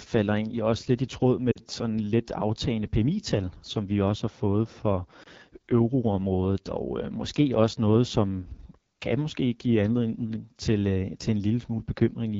falder egentlig også lidt i tråd med sådan lidt aftagende PMI-tal, som vi også har fået for euroområdet, og øh, måske også noget, som kan måske give anledning til, øh, til en lille smule bekymring